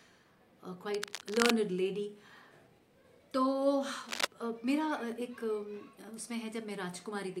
a quite learned lady. to मेरा एक उसमें है जब मैं राजकुमारी